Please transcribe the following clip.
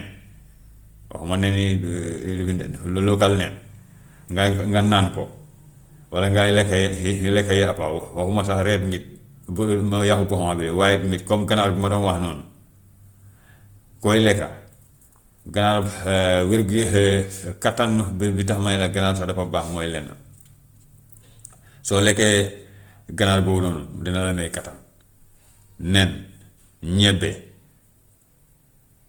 waxuma nen yi lo- local nen, ngay nga naan ko, walla ngay lekk lekk yàpp, waxuma sax red meat bu yàpp bu xonk bi rek white meat comme ganaar bu ma doon wax noonu koy lekka, ganaar wér-gu- kattan bi bi tax ma ne la ganaar sax dafa baax mooy lenn, soo lekkee ganaar boobu noonu dina la may kattan, nen, ñebbe